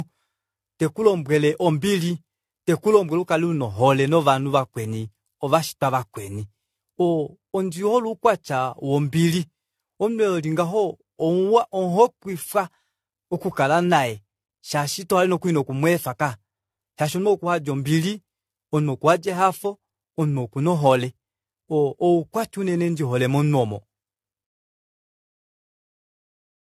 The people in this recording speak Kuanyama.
tekulombwele ombili tekulombwele ukale una ohole novanhu vakweni ovashitwa vakweni o- o ondihole uukwatya wombili omunhu eli ngaho omuhokwifa okukala naye shaashi itohale nokuli noku mweefa kaya shaashi omunhu okuyadi ombili omunhu okuhadi ehafo omunhu okuna ohole oo uukwatya unene ndihole momunhu oomo